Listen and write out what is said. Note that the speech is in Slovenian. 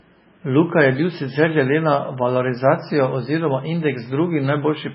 Luka je bil sicer glede na valorizacijo oziroma indeks drugi najboljši